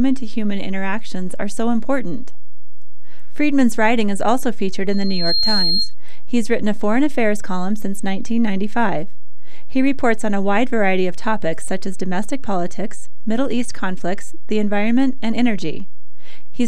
to human interactions are so important. Friedman's writing is also featured in the New York Times. He's written a foreign affairs column since 1995. He reports on a wide variety of topics such as domestic politics, Middle East conflicts, the environment, and energy. He's